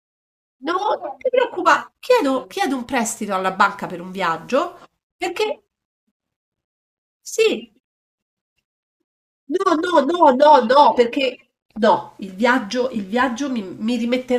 No, non ti preoccupare, chiedo, chiedo un prestito alla banca per un viaggio, perché sì, No, no, no, no, no, perché no, il viaggio, il viaggio mi, mi rimetterà